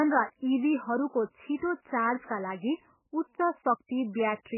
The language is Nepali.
र इभीहरूको छिटो चार्जका लागि उच्च शक्ति